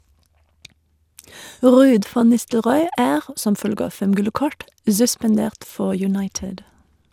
Ruud van Nistelrooy er, som følge av fem gule kort, suspendert for United.